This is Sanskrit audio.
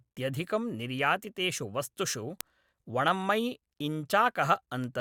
अत्यधिकं निर्यातितेषु वस्तुषु वण्णमै इञ्चाकः